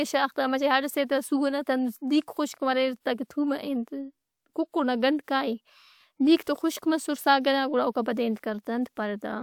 شاغ تہ مچہ ہڑسے تہ سو ئنا تہ ہندن دِیک خشک مریر تاکہ تھومہ ئے انت ککڑ نا گند کائہہ۔ دیرک تہ خشک مسر ساگ ئنا گڑا اوکا پد ئے انت کر تہ، انت پارہ تہ